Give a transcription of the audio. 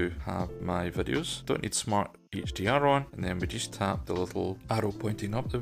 have my videos. Don't need smart HDR on. And then we just tap the little arrow pointing up the